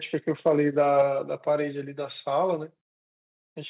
que eu falei da, da parede ali da sala, né? Acho